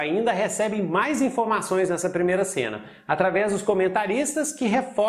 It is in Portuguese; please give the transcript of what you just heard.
ainda recebem mais informações nessa primeira cena, através dos comentaristas que reforçam